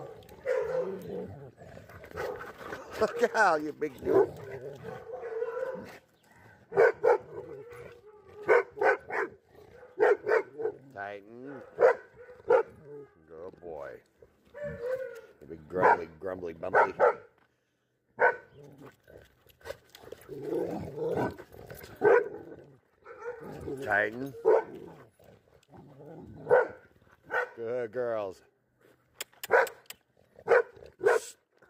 Look out, you big dude. Titan, Good mm. oh, boy. You big grumbly, grumbly, bumbly. Titan, Good girls.